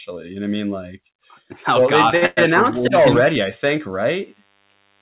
you know what I mean? Like Oh, well, God, they, announced it already, I think, right?